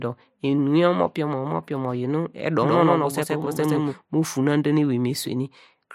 dor eni omo pinyi omo, omoyi omo oyi nu edowu nonw nu obese kuru mo funa dor nu ewey me swene,